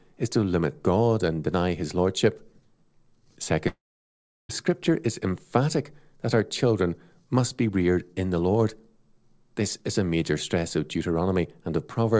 is to limit God and deny his lordship. Second, scripture is emphatic that our children must be reared in the Lord. This is a major stress of Deuteronomy and of Proverbs.